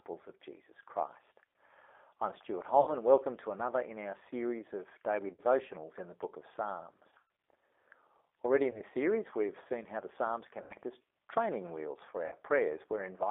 of Jesus Christ. I'm Stuart Holman. Welcome to another in our series of daily devotionals in the book of Psalms. Already in this series, we've seen how the Psalms can act as training wheels for prayers. We're invited